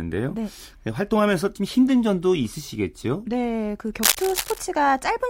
네. 예, 활동하면서 좀 힘든 점도 있으시겠죠? 네. 그 격투 스포츠가 짧은